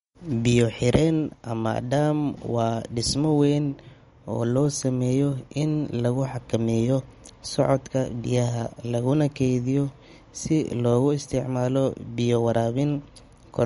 Biya xereen amah daan wa disma weyn oo lo sameeyoh in lagu xakameeyoh socotka biyah Laguna keethiyoh si lagu isticmalaha biya warabin